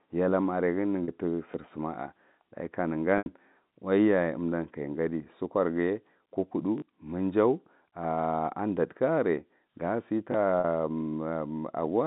yalam are ghi negha tehsirsumma a, ɗachi kanegam wai yaye unɗan kajan gaaɗir sukarghiye kokudu, minjau, at undathtka are gasih ka gou